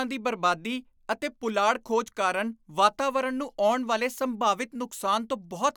ਦੀ ਬਰਬਾਦੀ ਅਤੇ ਪੁਲਾੜ ਖੋਜ ਕਾਰਣ ਵਾਤਾਵਰਣ ਨੂੰ ਆਉਣ ਵਾਲੇ ਸੰਭਾਵਿਤ ਨੁਕਸਾਨ ਤੋਂ ਬਹੁਤ